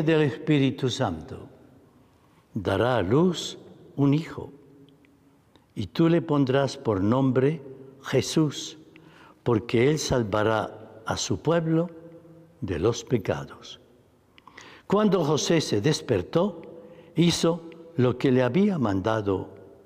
del Espíritu Santo. Dará a luz un hijo, y tú le pondrás por nombre Jesús, porque él salvará a su pueblo de los pecados. Cuando José se despertó, hizo lo que le había mandado